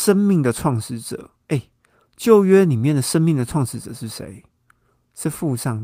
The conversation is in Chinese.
生命的创始者。”哎，旧约里面的生命的创始者是谁？是父上